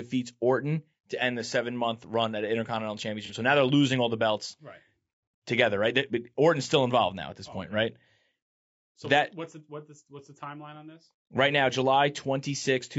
defeats Orton to end the seven month run at Intercontinental Championship. So now they're losing all the belts. Right together, right? but Orton's still involved now at this oh, point, okay. right? So that what's the what this, what's the timeline on this? Right now, July 26,